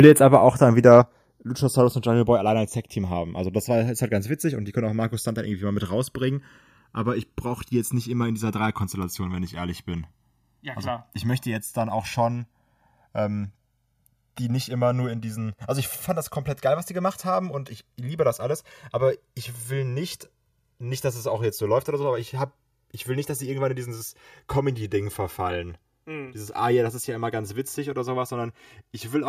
jetzt aber auch dann wieder Luchasaurus und Jungle Boy alleine als tag team haben. Also das war ist halt ganz witzig und die können auch Markus Dunt dann irgendwie mal mit rausbringen, aber ich brauche die jetzt nicht immer in dieser Dreikonstellation, wenn ich ehrlich bin. Ja, also, klar. Also, ich möchte jetzt dann auch schon ähm, die nicht immer nur in diesen. Also ich fand das komplett geil, was die gemacht haben und ich liebe das alles, aber ich will nicht, nicht, dass es auch jetzt so läuft oder so, aber ich hab, ich will nicht, dass sie irgendwann in dieses Comedy-Ding verfallen. Mhm. Dieses, ah ja, das ist ja immer ganz witzig oder sowas, sondern ich will